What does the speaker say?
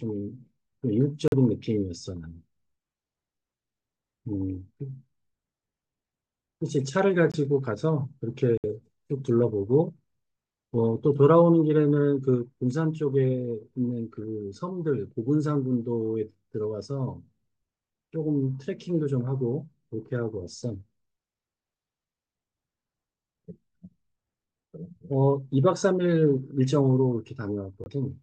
좀, 좀 이국적인 느낌이었어 나는. 음, 혹시 차를 가지고 가서 그렇게 쭉 둘러보고 어, 또 돌아오는 길에는 그 군산 쪽에 있는 그 섬들 고군산 군도에 들어가서 조금 트레킹도 좀 하고 그렇게 하고 왔어. 어, 2박 3일 일정으로 이렇게 다녀왔거든.